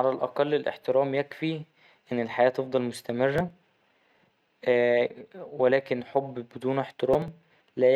الأقل الإحترام يكفي إن الحياة تفضل مستمره ولكن حب بدون إحترام لا